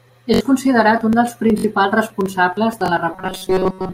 És considerat un dels principals responsables de la repressió contra